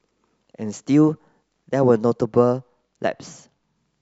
and still there were notable lapse